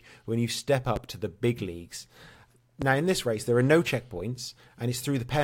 when you step up to the big leagues. Now, in this race, there are no checkpoints, and it's through the